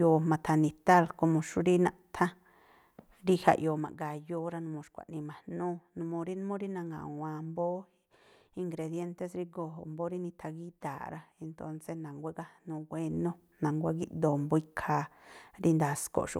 ma̱tha̱ni tal komo xú rí naꞌthá rí jaꞌyoo ma̱ꞌgayóó rá numuu xkua̱ꞌnii ma̱jnúú, numuu rí mú rí naŋa̱wa̱a mbóó ingrediéntés drígóo̱, o̱ mbóó rí nithagída̱aꞌ rá, entónsé na̱nguá igájnuu wénú, na̱nguá gíꞌdoo mbóó ikhaa rí ndasko̱ꞌ